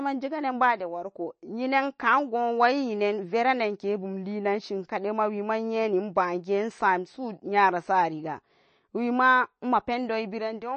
warko yinan ka gwa wayi yinan verenenke ibum linanshin kadaima wima iyeni nbage isam su yara sa'a riga wima mapendon ibran don